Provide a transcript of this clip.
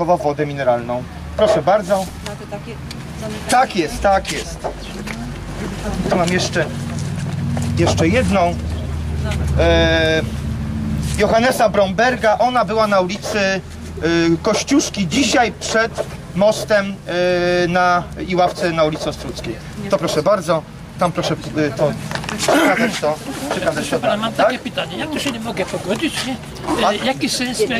wodę mineralną. Proszę bardzo. Tak jest, tak jest. Tu mam jeszcze, jeszcze jedną. Johannesa Bromberga. Ona była na ulicy Kościuszki dzisiaj przed mostem y, na Iławce na ulicy Ostruckiej. To proszę bardzo. Tam proszę y, to przekazać to. Przekazać to Ale mam tak? takie tak? pytanie, ja tu się nie mogę pogodzić, nie? Y, tak. Jaki sens mieli